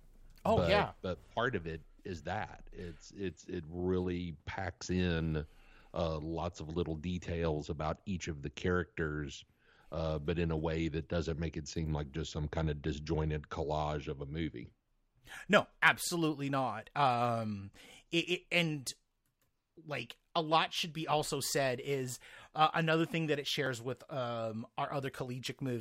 Oh but, yeah. But part of it is that it's it's it really packs in uh, lots of little details about each of the characters uh, but in a way that doesn't make it seem like just some kind of disjointed collage of a movie no absolutely not um it, it and like a lot should be also said is uh, another thing that it shares with um, our other collegiate